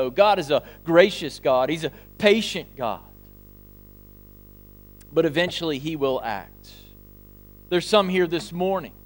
God is a gracious God, He's a patient God but eventually he will act. There's some here this morning.